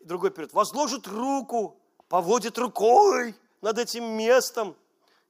Другой период. Возложит руку, поводит рукой над этим местом.